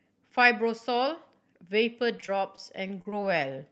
Fibrosol Vapodrops and Growell